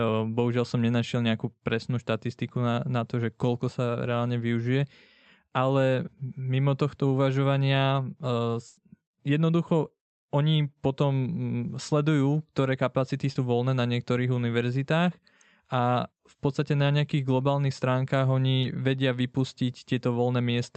Bohužiaľ som nenašiel nejakú presnú štatistiku na, na to, že koľko sa reálne využije. Ale mimo tohto uvažovania jednoducho oni potom mm, sledujú, ktoré kapacity sú voľné na niektorých univerzitách a v podstate na nejakých globálnych stránkach oni vedia vypustiť tieto voľné miesta